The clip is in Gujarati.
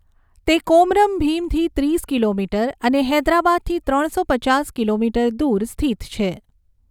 તે કોમરમ ભીમથી ત્રીસ કિલોમીટર અને હૈદરાબાદથી ત્રણસો પચાસ કિલોમીટર દૂર સ્થિત છે.